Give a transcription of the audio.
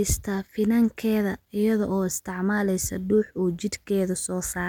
dhistaa finankeeda iyada oo isticmaalaysa dhux uu jidhkeedu soo